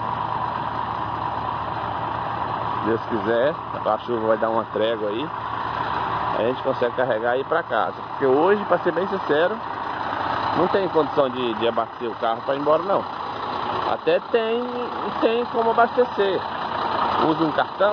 Deus quiser, a chuva vai dar uma trégua aí. A gente consegue carregar e ir para casa. Porque hoje, para ser bem sincero, não tem condição de, de abastecer o carro para ir embora não. Até tem, tem como abastecer. Usa um cartão,